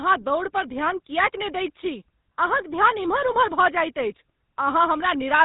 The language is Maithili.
अहाँ दौड़ पर ध्यान किएक नहि दैत छी? अहाँक ध्यान एमहर ओमहर भऽ जाइत अछि। अहाँ हमरा निराश